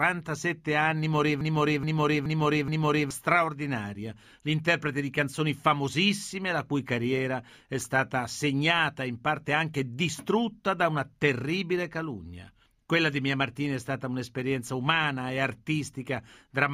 47 anni, moriva straordinaria, l'interprete di canzoni famosissime, la cui carriera è stata segnata e in parte anche distrutta da una terribile calunnia. Quella di Mia Martini è stata un'esperienza umana e artistica,